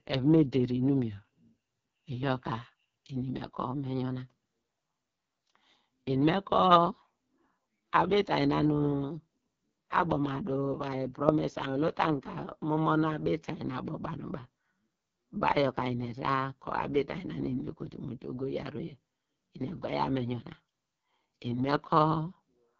eva me der` inum yor iyor ka eni me kor me yona, eni me kor abitainy na nu abo mu adu buro me utan ka mu mona abitainy na nu abo mu banu ba yor, ba yor ka eni ede ta kor abitainy na eni me kotu mu dogo yaro yor eni egwa yaw me yona, eni me kor